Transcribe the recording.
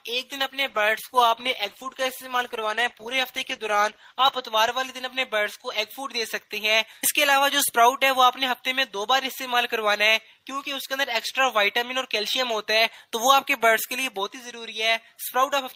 एक दिन अपने बर्ड्स को आपने एग फूड का इस्तेमाल करवाना है पूरे हफ्ते के दौरान आप बुधवार वाले दिन अपने बर्ड्स को एग फूड दे सकते हैं इसके अलावा जो स्प्राउट है वो आपने हफ्ते में दो बार इस्तेमाल करवाना है क्योंकि उसके अंदर एक्स्ट्रा वाइटामिन और कैल्शियम होता है तो वो आपके बर्ड्स के लिए बहुत ही जरूरी है स्प्राउट आप हफ्ते